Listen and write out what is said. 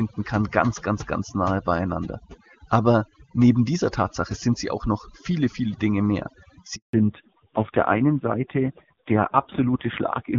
finden kann, ganz, ganz, ganz nahe beieinander. Aber neben dieser Tatsache sind sie auch noch viele, viele Dinge mehr. Sie sind auf der einen Seite der absolute Schlag